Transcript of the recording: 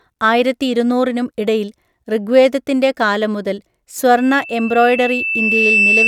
ആയിരത്തിഇരുന്നൂരിനും ഇടയിൽ ഋഗ്വേദത്തിന്റെ കാലം മുതൽ സ്വർണ്ണ എംബ്രോയ്ഡറി ഇന്ത്യയിൽ